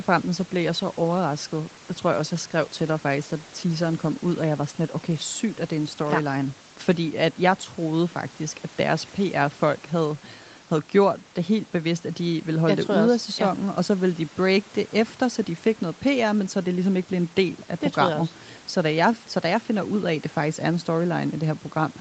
og fremmest så blev jeg så overrasket. Jeg tror jeg også, jeg skrev til dig faktisk, da teaseren kom ud, og jeg var sådan lidt, okay, sygt, at det er en storyline. Ja. Fordi at jeg troede faktisk, at deres PR-folk havde, havde gjort det helt bevidst, at de ville holde jeg det ude af sæsonen, ja. og så ville de break det efter, så de fik noget PR, men så det ligesom ikke blev en del af det programmet. Så da, jeg, så da jeg finder ud af, at det faktisk er en storyline i det her program,